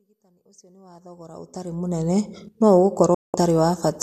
ũrigitani ũcio nĩ wa thogora ũtarĩ mũnene, no ũkorũo ũtarĩ wa bata.'